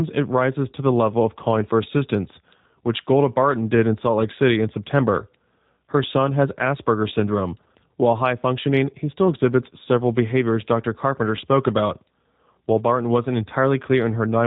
it rises to the level of calling for assistance, which Golda Barton did in Salt Lake City in September. Her son has Asperger syndrome. While high functioning, he still exhibits several behaviors Dr. Carpenter spoke about. While Barton wasn't entirely clear in her